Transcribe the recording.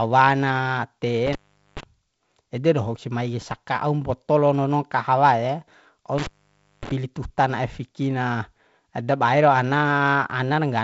na, te ede dohok si mai kai saka au mboto lo nono kahawa de waun pili tutan na'e fiki na dabae ro ana anan